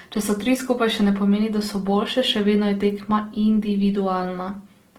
Če so tri skupaj, še ne pomeni, da so boljše, še vedno je tekma individualna.